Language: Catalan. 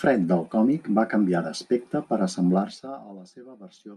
L'Alfred del còmic va canviar d'aspecte per assemblar-se a la seva versió